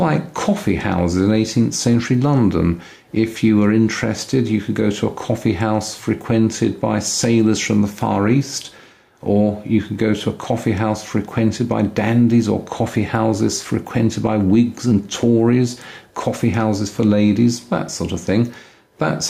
like coffee houses in 18th century London. If you were interested, you could go to a coffee house frequented by sailors from the Far East, or you could go to a coffee house frequented by dandies, or coffee houses frequented by Whigs and Tories, coffee houses for ladies, that sort of thing. That's